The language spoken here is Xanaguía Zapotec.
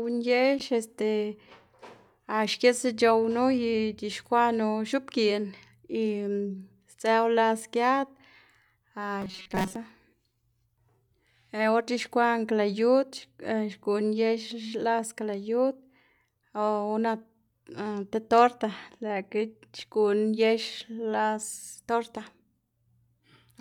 yex este a xkisa c̲h̲ownu y c̲h̲ixkwaꞌnu x̱oꞌbgiꞌn y sdzëwu las giat xkasa, or c̲h̲ixkwaꞌná tlayud xguná yex las klayud o una ti torta lëꞌkga xguná yex las torta.